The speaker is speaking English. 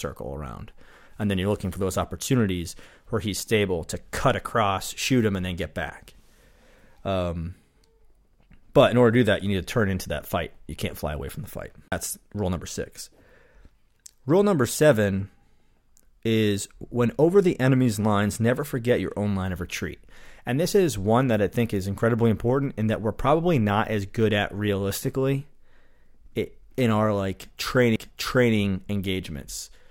circle around. And then you're looking for those opportunities where he's stable to cut across, shoot him, and then get back. Um, but in order to do that, you need to turn into that fight. You can't fly away from the fight. that's rule number six. Rule number seven is when over the enemy's lines, never forget your own line of retreat. And this is one that I think is incredibly important and in that we're probably not as good at realistically in our like training engagements.